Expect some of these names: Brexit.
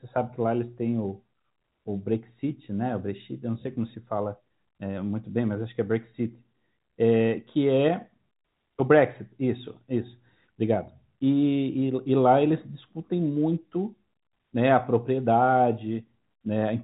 sabe que lá eles têm o, o Brexit, né? O Brexit, eu não sei como se fala é, muito bem, mas acho que é Brexit, é, que é o Brexit, isso, isso, obrigado. E, e, e lá eles discutem muito. né, a propriedade, né, a